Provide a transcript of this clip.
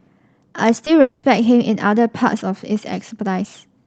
I still respect him in other parts of his expertise